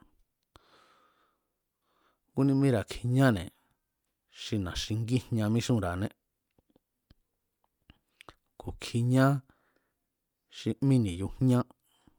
kúnimíra̱ kjiñáne̱ xi na̱xingíjña míxunra̱ané, ku̱ kjiña xi mí ni̱xu jñá